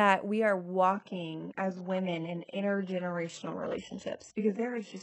that we are walking as women in intergenerational relationships because there is just